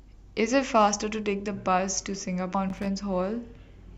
IS IT faster to Take The Bus to Singapore Conference Hall